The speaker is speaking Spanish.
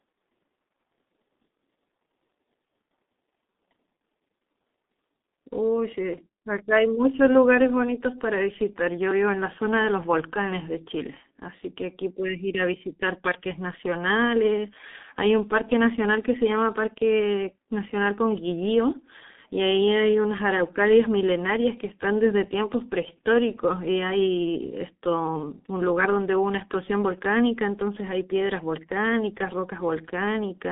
Uy, sí. Acá hay muchos lugares bonitos para visitar. Yo vivo en la zona de los volcanes de Chile, así que aquí puedes ir a visitar parques nacionales. Hay un parque nacional que se llama Parque Nacional Conguillío y ahí hay unas araucarias milenarias que están desde tiempos prehistóricos y hay esto, un lugar donde hubo una explosión volcánica, entonces hay piedras volcánicas, rocas volcánicas,